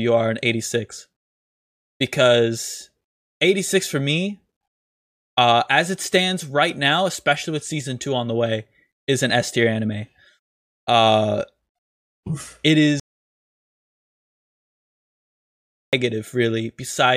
you are in 86 because 86 for me, uh, as it stands right now, especially with season two on the way, is an S tier anime. Uh, it is negative really, besides